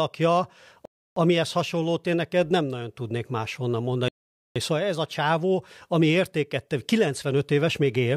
alakja, amihez hasonlót én neked nem nagyon tudnék máshonnan mondani. Szóval ez a csávó, ami értékette, 95 éves még él,